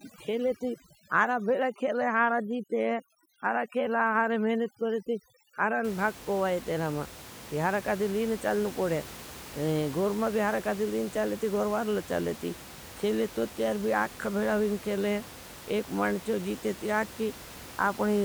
हारा भेला खेले, हारा जीते हैं। हारा खेला, हारा मेनेत करें। हारान भाग कोई है तेरा मां। हारा काज़े लीन चालने कोड़े। गोर मां भी हारा काज़े लीन चाले थी, गोर वारल चाले थी। कोई पूरे तू काई राइडो तो नहीं हो जाया कि